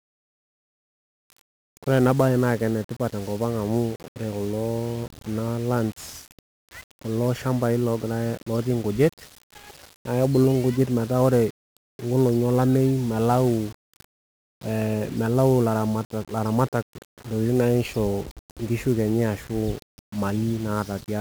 Ore enabae naa kenetipat tenkopang amu enoo , enalands kulo shambai logirae , lotii nkujit naa kebulu nkujit metaa ore nkolongi olameyu metaa melau, melau ilaramatak ntokitin naisho nkishu kenya ashu mali naata tiang